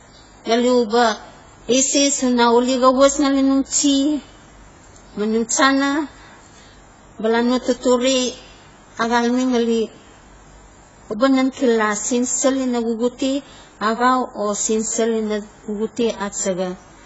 Ngali uba eses una uli xa was ngali mum chi ma num chana bala no totore a xalame ngali nan xilala sen sel ina xuxute axau o sen sel ina xuxute a chaxa.